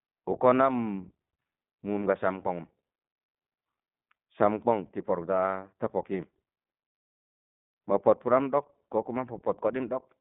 ụkọ nam mụụm ga sam kọngụm sam kọn tịpọdụk da ta pọkịịm mọ pọt pụdam ɗọk ko kuma ka pod koɗim ɗok